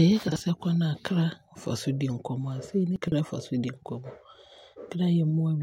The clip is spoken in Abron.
yɛka sɛ kwane a kra fa so di nkɔmmɔ a, sei ne kra fa so di nkɔmmɔ. kra yɛ mmoa